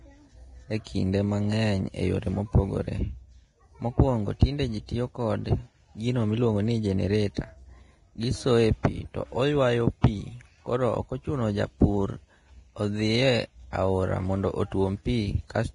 e kinde mange'ny e yore mopogore, mokuongo' tinde ji tiyo kode e gino ma iluongo ni generator, gisoe pi oyawe pi koro okochuno ni japur thie e aora mondo otwom pi kasto